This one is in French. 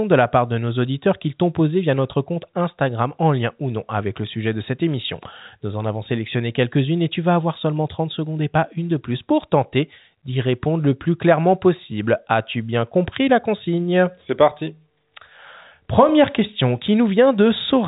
de la part de nos auditeurs qu'ils t'ont posées via notre compte Instagram en lien ou non avec le sujet de cette émission. Nous en avons sélectionné quelques-unes et tu vas avoir seulement 30 secondes et pas une de plus pour tenter d'y répondre le plus clairement possible. As-tu bien compris la consigne C'est parti. Première question qui nous vient de Sorin